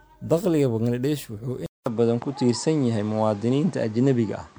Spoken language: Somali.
Dakhliga Bangladesh wuxuu inta badan ku tiirsan yahay muwaadiniinta ajnabiga ah.